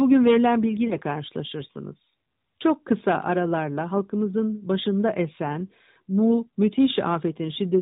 bugün verilen bilgiyle karşılaşırsınız. Çok kısa aralarla halkımızın başında esen bu müthiş afetin şiddetini